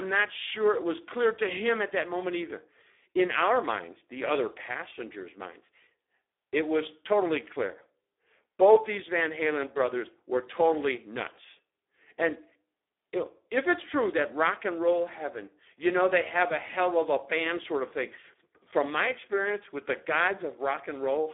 not sure it was clear to him at that moment either. In our minds, the other passengers' minds, it was totally clear. Both these Van Halen brothers were totally nuts. And if it's true that rock and roll heaven, you know, they have a hell of a band sort of thing, from my experience with the gods of rock and roll